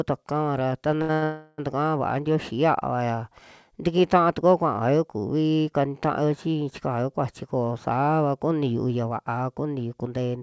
kutua kava ra, ta na takaa vao tioyi ya'avaya, tiki taa tukuo kuavao kuvi kani ta'ao chi i'i chikao kuachi koo, saava kuniyu ya va'a, kuniyu kunteentu,